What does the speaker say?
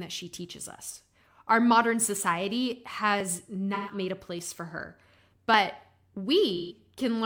that she teaches us. Our modern society has not made a place for her, but we can